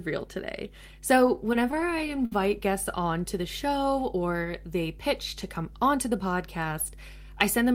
real today. So, whenever I invite guests on to the show or they pitch to come onto the podcast, I send them